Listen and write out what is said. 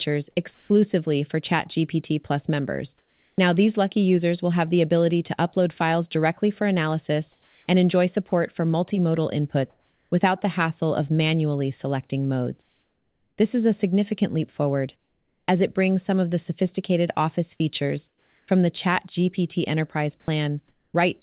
features exclusively for ChatGPT Plus members. Now, these lucky users will have the ability to upload files directly for analysis and enjoy support for multimodal inputs without the hassle of manually selecting modes. This is a significant leap forward, as it brings some of the sophisticated Office features from the ChatGPT Enterprise plan right